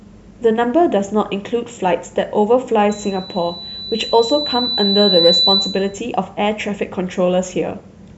the number does not include flights that overfly Singapore which also come under the responsibility of air traffic controllers here